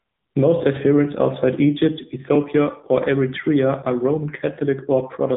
Most adherents outside Egypt, Ethiopia and Eritrea are Roman Catholic or